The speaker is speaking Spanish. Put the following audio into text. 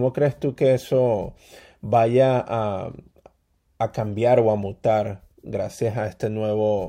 crees tú que eso vaya a, a, cambiar o a mutar gracias a este nuevo,